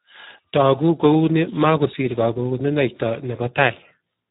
togu kuuni mokusir kakonunoito ne bo tai